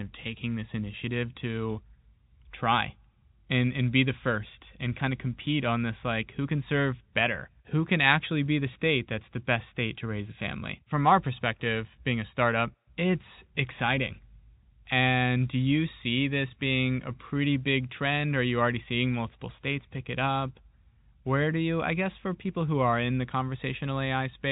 of taking this initiative to try and and be the first and kind of compete on this like who can serve better who can actually be the state that's the best state to raise a family from our perspective being a startup it's exciting and do you see this being a pretty big trend or are you already seeing multiple states pick it up where do you i guess for people who are in the conversational ai